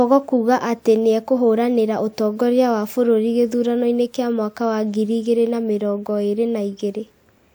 kuuga atĩ nĩ ekũhũranĩra ũtongoria wa bũrũri gĩthurano-inĩ kĩa mwaka wa ngiri igĩrĩ na mĩrongo ĩrĩ na igĩrĩ.